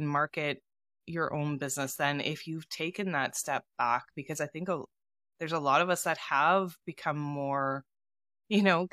market your own business then if you've taken that step back because I think a, there's a lot of us that have become more you know,